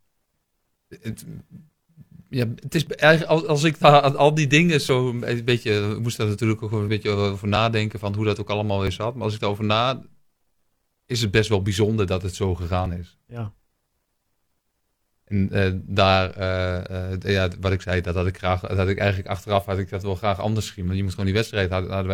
Het, ja, het is eigenlijk, als ik al die dingen zo een beetje, moest daar natuurlijk ook een beetje over nadenken van hoe dat ook allemaal weer zat. Maar als ik daarover na, is het best wel bijzonder dat het zo gegaan is. Ja. En eh, daar, eh, eh, ja, wat ik zei, dat had ik graag, dat ik eigenlijk achteraf had ik dat wel graag anders misschien. Want je moet gewoon die wedstrijd hadden, wij